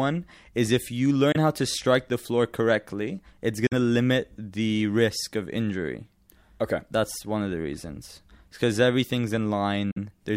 one is if you learn how to strike the floor correctly, it's gonna limit the risk of injury. Okay, that's one of the reasons. Because everything's in line. There's